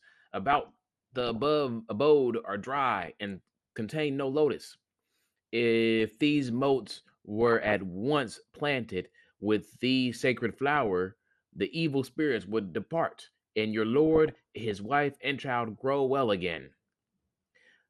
about the above abode are dry and contain no lotus. If these moats were at once planted with the sacred flower, the evil spirits would depart, and your lord, his wife, and child grow well again.